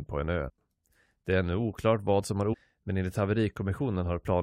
på en ö. Det är ännu oklart vad som har men enligt haverikommissionen har planets